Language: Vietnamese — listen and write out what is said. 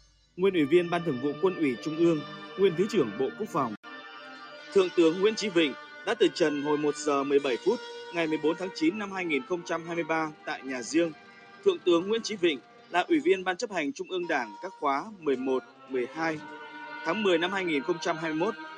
Nguyên Ủy viên Ban thường vụ Quân ủy Trung ương, Nguyên Thứ trưởng Bộ Quốc phòng. Thượng tướng Nguyễn Chí Vịnh đã từ trần hồi 1 giờ 17 phút ngày 14 tháng 9 năm 2023 tại nhà riêng. Thượng tướng Nguyễn Chí Vịnh là Ủy viên Ban chấp hành Trung ương Đảng các khóa 11, 12. Tháng 10 năm 2021